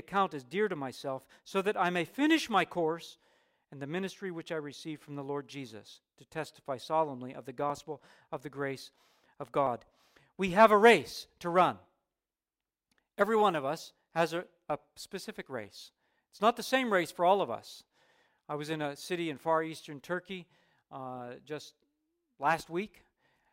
account as dear to myself, so that I may finish my course and the ministry which I received from the Lord Jesus to testify solemnly of the gospel of the grace of God. We have a race to run. Every one of us has a, a specific race. It's not the same race for all of us. I was in a city in far eastern Turkey uh, just last week,